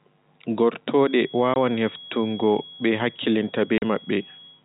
Gortooɗe waawan heftugo ɓe hakkilinta bee maɓɓe.